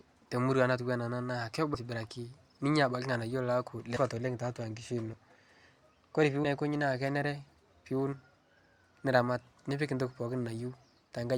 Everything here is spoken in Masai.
temurua natuwana ana naa kebulu aitibiraki ninya abaki lng'anayo laaku letipat oleng' taatwa nkishui ino, kore piun aikonyi naa kenere piun niramat nipik ntoki pooki nayeu tankaji